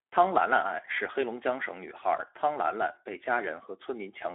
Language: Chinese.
汤兰兰案是黑龙江省女孩汤兰兰被家人和村民强